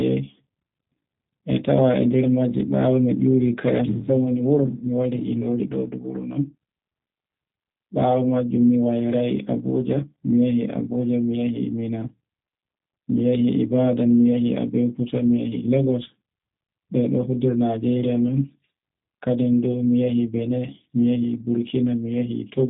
e tawa e nder majje ɓawo mi ccuri kawa mi ni wuro mi wari Ilori ɗo ndu wuro non. Ɓawo majjan mi wayrai e Abuja, mi yehi Abuja, mi yehi Minna, mi yehi ibadan, mi yehi abekuta, mi yehi lagos be ɗen fu nder Najeriya non, kadin do mi yehi Benin, mi yehi Burkina, mi yehi Togo,